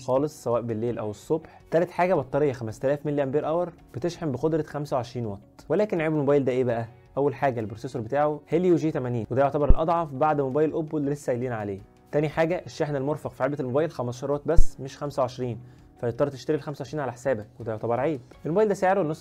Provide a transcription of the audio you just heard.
خالص سواء بالليل او الصبح تالت حاجه بطاريه 5000 ملي امبير اور بتشحن بقدره 25 واط ولكن عيب الموبايل ده ايه بقى اول حاجه البروسيسور بتاعه هيليو جي 80 وده يعتبر الاضعف بعد موبايل اوبو اللي لسه قايلين عليه تاني حاجه الشحن المرفق في علبه الموبايل 15 واط بس مش 25 فيضطر تشتري ال 25 على حسابك وده يعتبر عيب الموبايل ده سعره النسخه